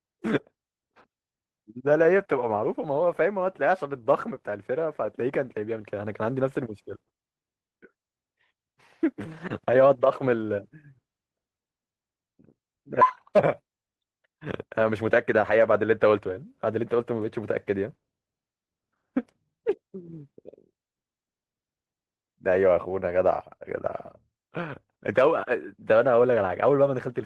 لا لا هي بتبقى معروفه ما هو فاهم هو هتلاقيه عشان الضخم بتاع الفرقه فهتلاقيه كان تلاقيه بيعمل كده انا كان عندي نفس المشكله ايوه الضخم ال انا مش متاكد الحقيقه بعد اللي انت قلته يعني بعد اللي انت قلته ما بقتش متاكد يعني ده ايوه يا اخونا جدع جدع انت أو... ده انا هقول لك على حاجه اول بقى ما دخلت